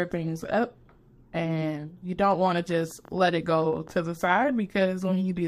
things up and you don't want to just let it go to the side because when you do